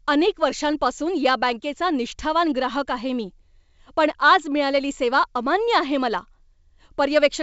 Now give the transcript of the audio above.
अनेक वर्षांपासून या बँकेचा निष्ठावान ग्राहक आहे मी, पण आज मिळालेली सेवा अमान्य आहे मला. पर्यवेक्षकाशी